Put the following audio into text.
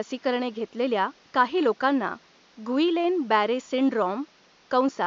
लसीकरणे घेतलेल्या काही लोकांना गुइलेन बॅरे सिंड्रोम कंसात